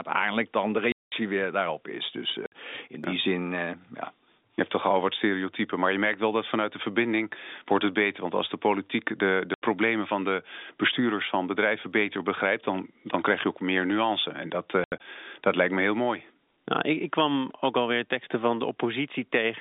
uiteindelijk dan de reactie weer daarop is. Dus eh, in die zin, eh, ja. Je hebt toch al wat stereotypen, maar je merkt wel dat vanuit de verbinding wordt het beter. Want als de politiek de, de problemen van de bestuurders van bedrijven beter begrijpt, dan, dan krijg je ook meer nuance. En dat, eh, dat lijkt me heel mooi. Nou, ik, kwam ook alweer teksten van de oppositie tegen.